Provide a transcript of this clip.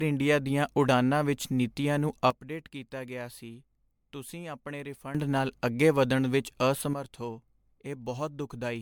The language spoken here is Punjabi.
ਇੰਡੀਆ ਦੀਆਂ ਉਡਾਣਾਂ ਵਿੱਚ ਨੀਤੀਆਂ ਨੂੰ ਅੱਪਡੇਟ ਕੀਤਾ ਗਿਆ ਸੀ, ਤੁਸੀਂ ਆਪਣੇ ਰਿਫੰਡ ਨਾਲ ਅੱਗੇ ਵਧਣ ਵਿੱਚ ਅਸਮਰੱਥ ਹੋ, ਇਹ ਬਹੁਤ ਦੁੱਖਦਾਈ